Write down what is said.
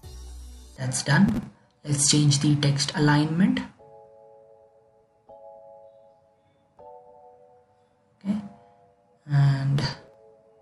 that's done let's change the text alignment okay and